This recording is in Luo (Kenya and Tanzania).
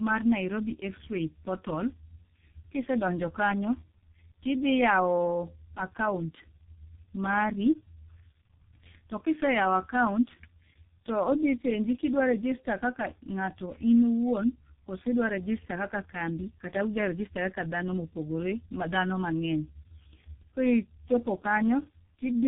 Nairobi expressway portal, kisedonjo kanyo tihi yao akaunt mari to kiseyao akaunt to odhi penji kidwa register kaka ng'ato in iwuon koso idwa register kata kambi kata udwa register kaka dhano mopogore, dhano mangeny. Kichopo kanyo to